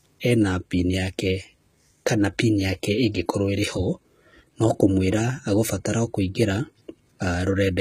ena pini yake kana pini yake ĩngĩkorwo ĩrĩho, no kũmwĩra egũbatara o kũingĩra rũrenda-inĩ